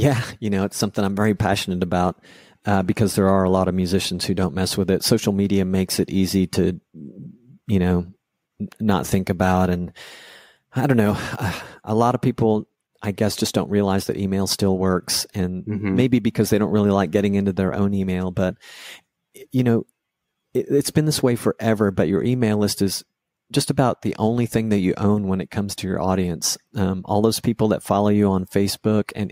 Yeah, you know, it's something I'm very passionate about uh, because there are a lot of musicians who don't mess with it. Social media makes it easy to, you know, not think about. And I don't know, a lot of people, I guess, just don't realize that email still works. And mm-hmm. maybe because they don't really like getting into their own email. But, you know, it, it's been this way forever, but your email list is just about the only thing that you own when it comes to your audience. Um, all those people that follow you on Facebook and